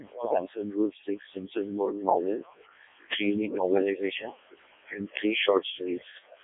Benson wrote six James Bond novels, three novelizations, and three short stories.